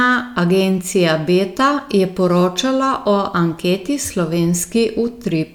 agencija Beta je poročala o anketi Slovenski utrip.